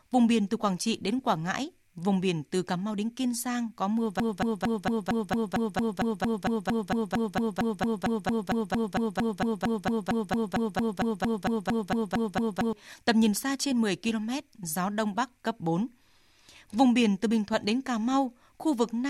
vùng biển từ Quảng Trị đến Quảng Ngãi, vùng biển từ Cà Mau đến Kiên Giang có mưa vài tầm nhìn xa trên 10 km, gió đông bắc cấp 4. Vùng biển từ Bình Thuận đến Cà Mau, khu vực